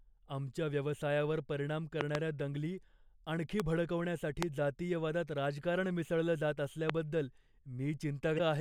आमच्या व्यवसायावर परिणाम करणाऱ्या दंगली आणखी भडकवण्यासाठी जातीयवादात राजकारण मिसळलं जात असल्याबद्दल मी चिंताग्रस्त आहे.